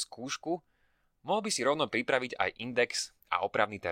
skúšku, mohol by si rovno pripraviť aj index a opravný termín.